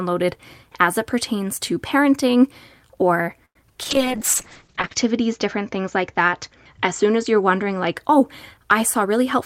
downloaded as it pertains to parenting or kids, activities, different things like that as soon as you're wondering, like, oh, I saw really helpful